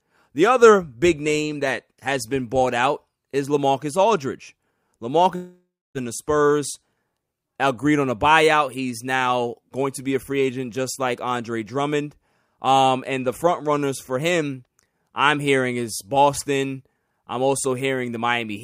The other big name that has been bought out is Lamarcus Aldridge. Lamarcus and the Spurs agreed on a buyout. He's now going to be a free agent, just like Andre Drummond. Um, and the front runners for him, I'm hearing is Boston. I'm also hearing the Miami